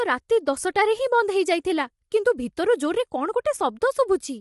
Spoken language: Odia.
ରାତି ଦଶଟାରେ ହିଁ ବନ୍ଦ ହେଇଯାଇଥିଲା, କିନ୍ତୁ ଭିତରୁ ଜୋର୍‌ରେ କ'ଣ ଗୋଟେ ଶବ୍ଦ ଶୁଭୁଛି ।